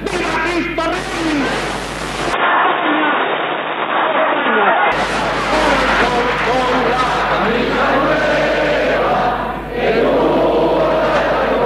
¡Viva Cristo